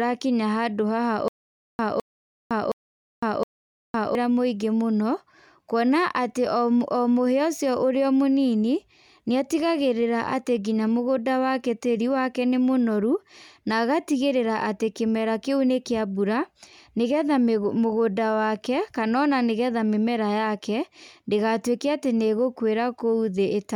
wakinya handũ haha wĩra mũingĩ mũno kwona atĩ o mũhĩa ũcio wĩ mũnini nĩ ũtigagĩrĩra atĩ tĩri wake nĩ mũnoru na agatigĩrĩra atĩ kĩmera kĩu nĩ kĩa mbura nĩgetha mũgũnda wake kana ona nĩgetha mĩmera yake ndĩgatuĩke atĩ nĩ gũkuĩra kũu thĩ ĩta